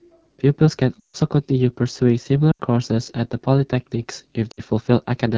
pupils can also continue pursuing similar courses at the polytechnics if fulfil academic